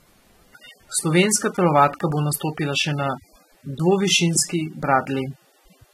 Slovenska telovadka bo nastopila še na dvovišinski bradlji.